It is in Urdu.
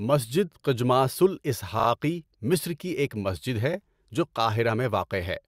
مسجد قجماس الاِسحاقی مصر کی ایک مسجد ہے جو قاہرہ میں واقع ہے۔